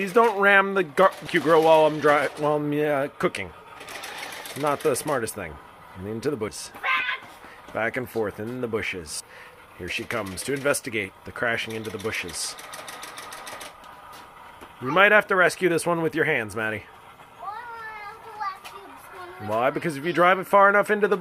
don't ram the the barbecue grill while I'm dry while I'm yeah uh, cooking not the smartest thing. And into the bushes. Back and forth in the bushes. Here she comes to investigate the crashing into the bushes. You might have to rescue this one with your hands, Maddie. Why? Because if you drive it far enough into the